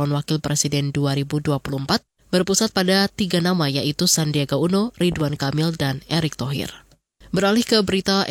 wakil presiden 2024 berpusat pada tiga nama yaitu Sandiaga Uno, Ridwan Kamil, dan Erick Thohir. Beralih ke berita